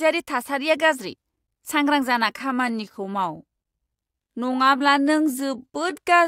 थासारिया गाज्रि! सांग्रां जाना खामानिखौ माव, नङाब्ला नों जोबोद गाज्रि